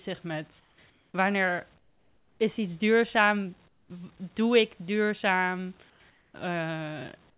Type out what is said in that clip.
met wanneer is iets duurzaam, doe ik duurzaam